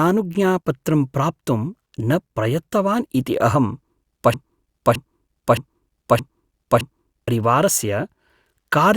चालनानुज्ञापत्रं प्राप्तुं न प्रयत्तवान् इति अहं परिवारस्य